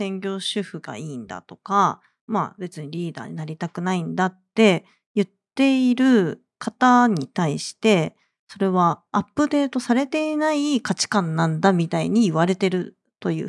専業主婦がいいんだとかまあ別にリーダーになりたくないんだって言っている方に対してそれはアップデートされていない価値観なんだみたいに言われてるという